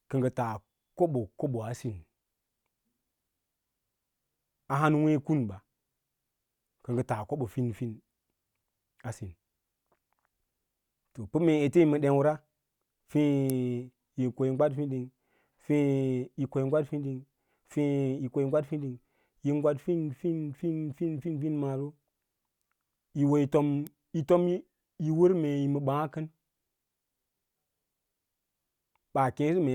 kə ngə taa kobo kobo a sím ahanweẽ kun ɓa kə ngə tas kobo fin fin a sin pə mee eteyi ɗẽura feẽ yu ko yi gwaɗ fiding fěě yi ko yigwad fiding, feẽ yi koyi gwaɗ fidin yin gwad finfinfin, finfinfin maaso yi wo yi fom uo om yi wər mee yi maa ɓaã kən ɓaa keẽ sə mei